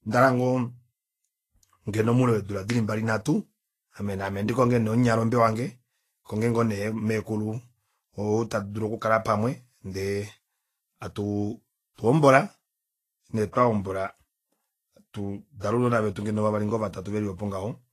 ondahala ngoo ngeno moule weedula dili mbali nhatu ame naame ndikonge ngoo nee munyalombe wange ndikonge ngoo nee mekulu ou tandulu oukala pamwe ndee hatuu hatuhombola eshi nee twahombola hatu dala ounona vetu vavali vatatu veli opo ngeno opo ngaho hatu